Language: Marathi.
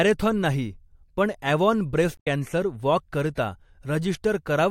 मॅरेथॉन नाही पण अॅवॉन ब्रेस्ट कॅन्सर वॉककरता रजिस्टर करावं